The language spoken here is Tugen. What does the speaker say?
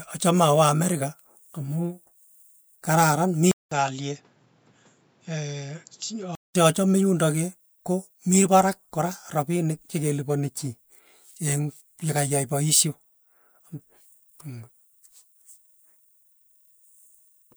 achame awa amerika, amu kararan, mito kalyet, syia syachame yundok ko mi parak kora rapinik chekelipani chii, eng' likaiyai paisho.